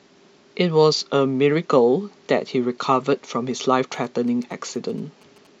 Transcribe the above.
it was a miracle that he recovered from his lifethreatening accident